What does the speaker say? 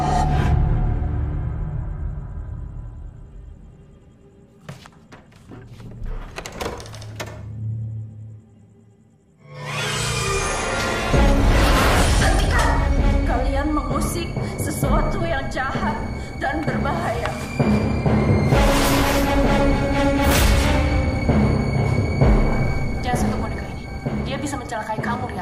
sesuatu yang jahat dan berbahaya. Jangan sentuh boneka ini, dia bisa mencelakai kamu,